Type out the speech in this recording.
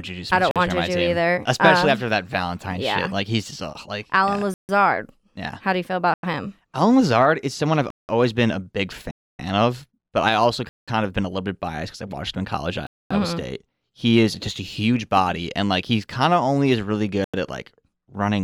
Juju. I don't want Juju either, especially um, after that Valentine yeah. shit. Like he's just ugh, like Allen yeah. Lazard. Yeah. How do you feel about him? Allen Lazard is someone I've always been a big fan of, but I also kind of been a little bit biased because I watched him in college at Iowa mm-hmm. State. He is just a huge body, and like he's kind of only is really good at like running